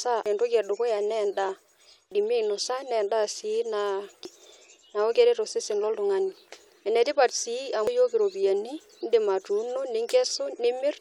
masaa etoki edukuya naa edaa, naidimi ainosa edaa si naa ki neaku keret osesen loltungani. Enetipat si amu yiook iropiyiani idim atuuno ningesu nimir